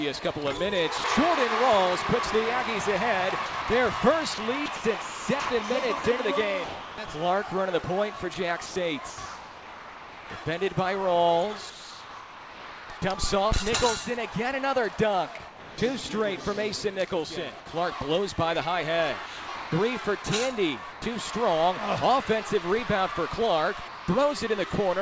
couple of minutes. Jordan Rawls puts the Aggies ahead. Their first lead since seven minutes into the game. Clark running the point for Jack State. Defended by Rawls. Dumps off Nicholson again, another dunk. Two straight for Mason Nicholson. Clark blows by the high hedge. Three for Tandy, too strong. Offensive rebound for Clark. Throws it in the corner,